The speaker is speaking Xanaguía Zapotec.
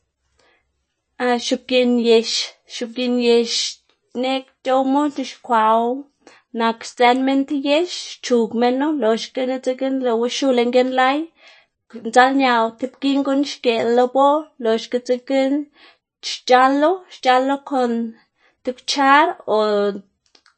x̱oꞌbgiꞌn yex, x̱oꞌbgiꞌn yex neꞌg c̲h̲owmu c̲h̲ixkwaꞌwu, nak sdzën minn tib yex xchug minnu loxgana dzekna lëꞌxu xiu lën gian lay, ndzaꞌlñawu tib giꞌn guꞌn xgeꞌ lo boꞌ loxga dzekna xchalo xchalo kon ti kwchar o